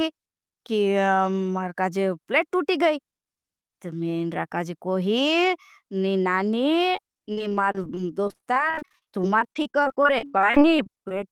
कि मारी काजे प्लेट तूटी गए ती इन्रा। काजे कोही नानी नी मारी दोस्तार तू माई फिकर करे कौई नी प्लेट।